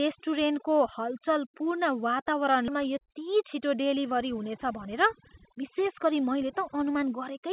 रेस्टुरेन्टको हलचलपूर्ण वातावरणलाई यति छिटो डेलिभरी हुनेछ भनेर विशेषगरी मैले त अनुमान गरेकै